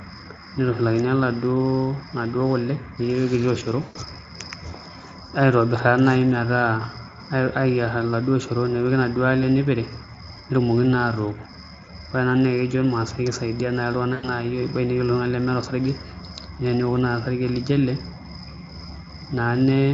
nitushulakini inaduo kule nepiki orkiti oshoro aitobirr taaduo naai metaa ayierr oladuo oshoro nepiki inaduo ale nipiri netumoki naa atook ore ena naa kejo irmaasae kisaidia amu keponiki iltunganak lemeeta osarge naa teniok naai osarge lijio